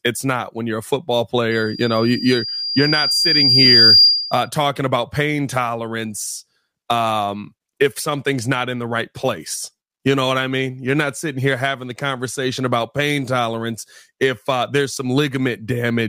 it's not when you're a football player. You know you, are you're, you're not sitting here uh, talking about pain tolerance um, if something's not in the right place. You know what I mean? You're not sitting here having the conversation about pain tolerance if uh, there's some ligament damage